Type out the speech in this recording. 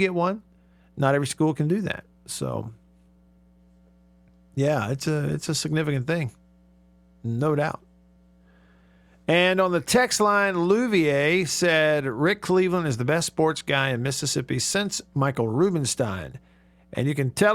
get one. Not every school can do that. So, yeah, it's a it's a significant thing, no doubt. And on the text line, Louvier said Rick Cleveland is the best sports guy in Mississippi since Michael Rubenstein, and you can tell